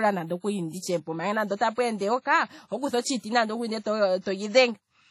nande okuli kutya nande okuli pooma nge otapu ende eyoka, oho kutha otshiti nande okuli ndee toli dhenge,